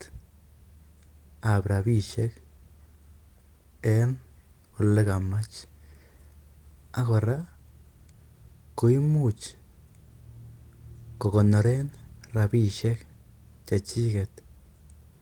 ab rabishek en ole kamach ak kora koimuch kogonoren rabishek che chiget